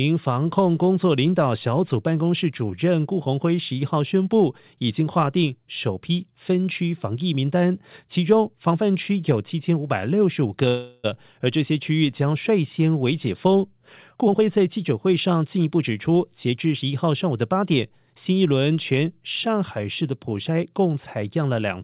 防控工作领导小组办公室主任顾宏辉十一号宣布，已经划定首批分区防疫名单，其中防范区有七千五百六十五个，而这些区域将率先为解封。顾鸿辉在记者会上进一步指出，截至十一号上午的八点，新一轮全上海市的普筛共采样了两